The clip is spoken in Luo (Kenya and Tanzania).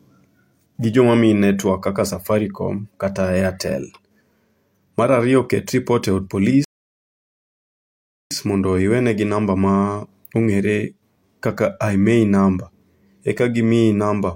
gi joma miyi netwak kaka Safaricom kata Airtel. Marariyo ket ripot e od polis mondo iwene gi namba ma ong'ere kaka IMEI number, eka gimiyi namba